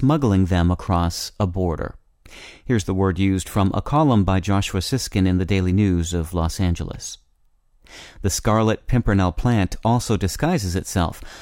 smuggling them across a border. Here's the word used from a column by Joshua Siskin in the Daily News of Los Angeles. The scarlet pimpernel plant also disguises itself,